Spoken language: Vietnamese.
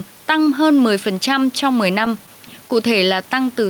tăng hơn 10% trong 10 năm. Cụ thể là tăng từ